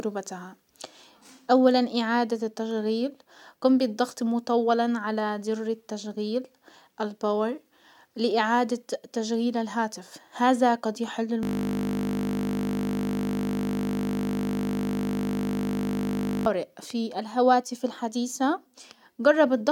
تجربتها. اولا اعادة التشغيل، قم بالضغط مطولا على زر التشغيل الباور لاعادة تشغيل الهاتف، هذا قد يحل الطوارئ في الهواتف الحديسة، جرب الضغط